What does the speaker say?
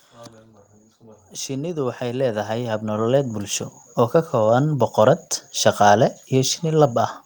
Shinnidu waxay leedahay hab nololeed bulsho, oo ka kooban boqorad, shaqaale, iyo shinni lab ah.